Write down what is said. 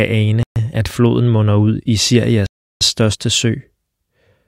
ane, at floden munder ud i Sirias største sø.